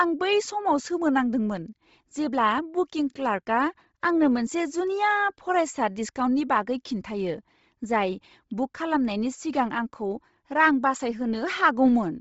आं बै समाव सोमोनांदोंमोन जेब्ला बुकिं क्लार्कआ आंनो मोनसे जुनिया फरायसा डिस्काउन्टनि बागै खिन्थायो जाय बुक खालामनायनि सिगां आंखौ रां बासायहोनो हागौमोन।